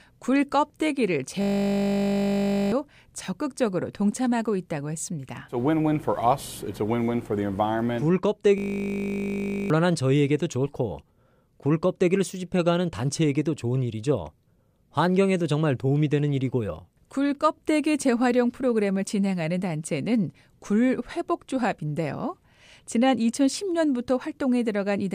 굴 껍데기를 적극적으로 동참하고 있다고 했습니다. 굴 껍데기 곤란한 저희에게도 좋고 굴 껍데기를 수집해가는 단체에게도 좋은 일이죠. 환경에도 정말 도움이 되는 일이고요. 굴 껍데기 재활용 프로그램을 진행하는 단체는 굴 회복조합인데요. 지난 2010년부터 활동에 들어간 이